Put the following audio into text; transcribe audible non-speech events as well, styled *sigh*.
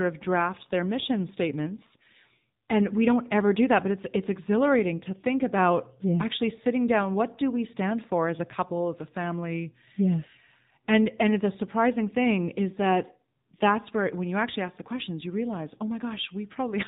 of draft their mission statements and we don't ever do that but it's it's exhilarating to think about yeah. actually sitting down what do we stand for as a couple as a family yeah and and the surprising thing is that that's where when you actually ask the questions you realize oh my gosh we probably *laughs*